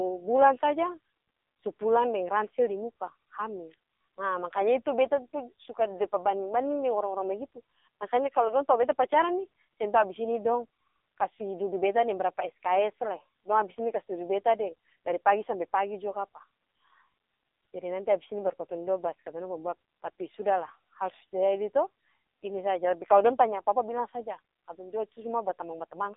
bulan saja su pulang deng ransel dimuka hamil, makanya itu beta tuh suka dapa banding-banding deng orang-orang bagitu, makanya kalu dong tau beta pacaran nih seng tau abis ini dong kasi dudu beta deng brapa sks lai dong abis ini kasi dudu beta deng dari pagi sampe pagi jua kapa, jadi nanti abis ini baru katong dua bahas katong dua pung bab, tapi sudalah hal su terjadi to ini saja tapi kalu dong tanya apa-apa bilang saja katong dua tuh cuma batamang-batamang